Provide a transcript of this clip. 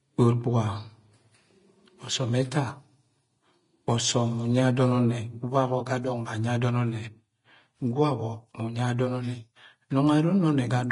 Ukpuga ọsọm ẹta. Ọsọm unyi ẹ adọn onne. Badọ ga dong ma anyi e̱ adọn. Gwawọ mu unyi ẹ adọn ọnnẹ. Nọngo arre ọnẹnẹ ga